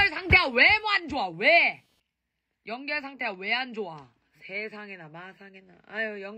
상태가 왜뭐안 좋아? 왜? 연결 상태가 왜 안 좋아? 세상에나 마상에나 아유 연결